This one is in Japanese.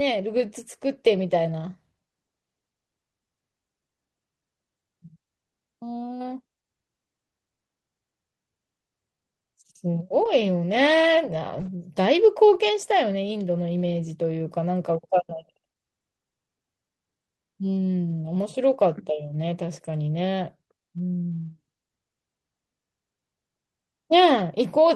ね、グッズ作ってみたいな。うん、すごいよね。なだいぶ貢献したよね、インドのイメージというか、なんかわかんない。うん、面白かったよね、確かにね。うんねえ、行こう、